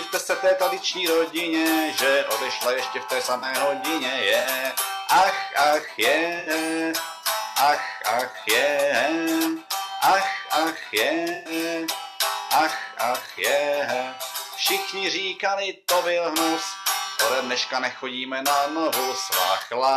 se té tradiční rodině, že odešla ještě v té samé hodině, je. Ach, ach, je, ach, ach, je, ach, ach, je. Ach, ach, je. Všichni říkali, to byl hnus, ode dneška nechodíme na nohu svach,